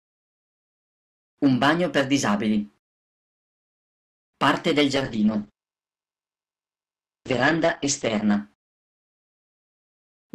Un bagno per disabili. Parte del giardino. Veranda esterna.